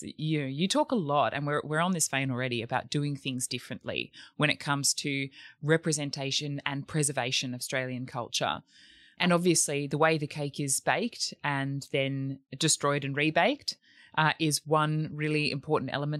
you you talk a lot, and we're we're on this vein already about doing things differently when it comes to representation and preservation of Australian culture. And obviously, the way the cake is baked and then destroyed and rebaked uh, is one really important element